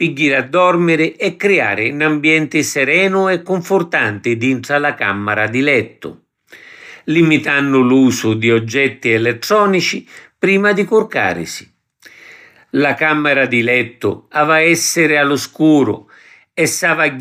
pi jiri a dormiri e criari n’ambienti serenu e cunfurtanti dintra la cammara di lettu, limitannu l’usu di oggetti elettronici prima di curcarisi. La cammara di lettu avi a essiri a lu scuru e s’avi a